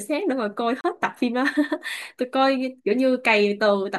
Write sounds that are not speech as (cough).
sáng để mà coi hết tập phim đó (laughs) tôi coi kiểu như cày từ tập